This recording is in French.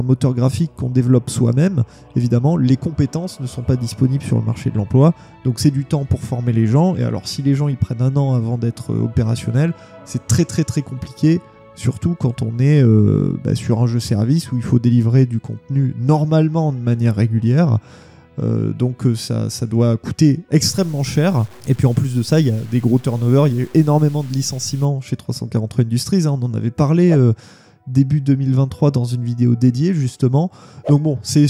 moteur graphique qu'on développe soi-même, évidemment, les compétences ne sont pas disponibles sur le marché de l'emploi. Donc, c'est du temps pour former les gens. Et alors, si les gens ils prennent un an avant d'être euh, opérationnels, c'est très très très compliqué Surtout quand on est euh, bah, sur un jeu service où il faut délivrer du contenu normalement de manière régulière. Euh, donc euh, ça, ça, doit coûter extrêmement cher. Et puis en plus de ça, il y a des gros turnovers, il y a eu énormément de licenciements chez 343 Industries, hein, on en avait parlé début 2023 dans une vidéo dédiée justement. Donc bon, c'est